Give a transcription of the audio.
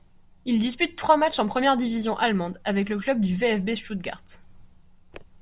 Il dispute trois matchs en première division allemande avec le club du VfB Stuttgart.